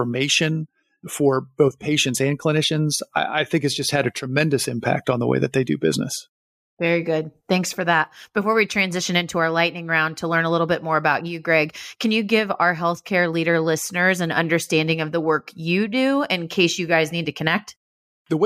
information for both patients and clinicians, I, I think it's just had a tremendous impact on the way that they do business. Very good. Thanks for that. Before we transition into our lightning round to learn a little bit more about you, Greg, can you give our healthcare leader listeners an understanding of the work you do in case you guys need to connect? The way